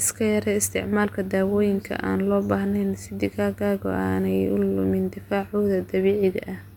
Iska yaree isticmaalka dawooyinka aan loo baahnayn si digaagadu aanay u lumin difaacooda dabiiciga ah.